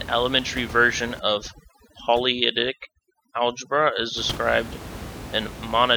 elementary version of polyadic algebra is described in monadic